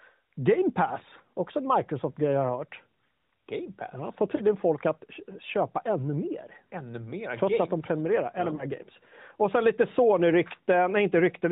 Game Pass, också en Microsoft-grej jag har hört. Game Pass? Ja, får tydligen folk att köpa ännu mer. Ännu mer games? Trots att de prenumererar. Ännu ja. games. Och sen lite Sony-rykten, nej inte rykten,